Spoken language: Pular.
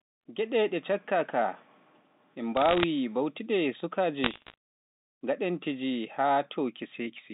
geɗe ɗe cikkaaka ina mbaawi ɓamtude suukaraaji gaadanteeji haa tooweeki kesi